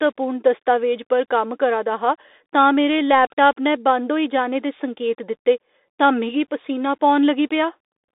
म्हत्तवपूर्ण दस्तावेज पर कम्म करा दा हा तां मेरे लैपटाप ने बंद होई जाने दे संकेत दित्ते तां मिगी पसीना पौन लगी पेआ ।